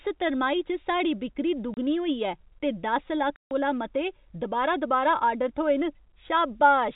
तरमाही च साढ़ी बिक्करी दुगनी होई ऐ ते दस लक्ख कोला मते दुबारा दुबारा आर्डर थ्होए न, शाबाश।